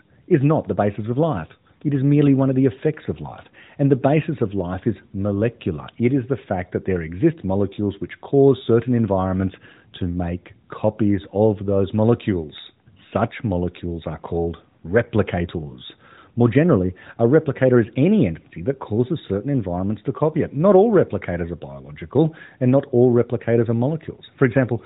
is not the basis of life. It is merely one of the effects of life. And the basis of life is molecular. It is the fact that there exist molecules which cause certain environments to make copies of those molecules. Such molecules are called replicators. More generally, a replicator is any entity that causes certain environments to copy it. Not all replicators are biological, and not all replicators are molecules. For example,